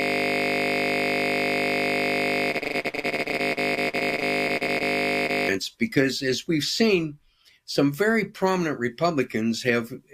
and defense because as we've seen, some very prominent Republicans have